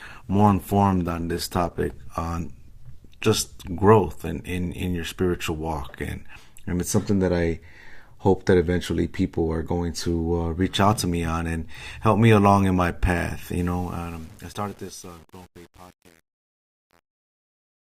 more informed on this topic on just growth and in, in your spiritual walk and and it's something that I hope that eventually people are going to uh, reach out to me on and help me along in my path. You know, um, I started this uh, Grown Faith podcast. Um,